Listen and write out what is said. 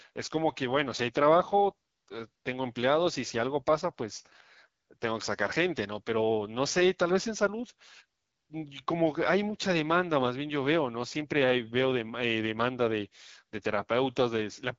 es como que, bueno, si hay trabajo, eh, tengo empleados y si algo pasa, pues tengo que sacar gente, ¿no? Pero no sé, tal vez en salud y Como que hay mucha demanda, más bien yo veo, ¿no? Siempre hay, veo dem- eh, demanda de, de terapeutas, de, la